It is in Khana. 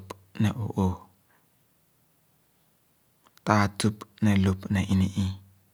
ne oõõh, tàà-tüp ne lop ne ini-ii,